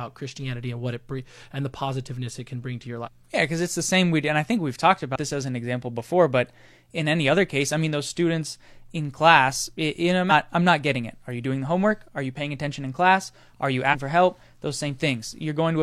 about Christianity and what it and the positiveness it can bring to your Yeah, because it's the same. We and I think we've talked about this as an example before, but in any other case, I mean, those students in class, in a not, I'm not getting it. Are you doing the homework? Are you paying attention in class? Are you asking for help? Those same things. You're going to a